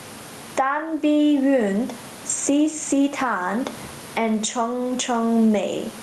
Tan Biyun C C Tan and Chen Cheng Mei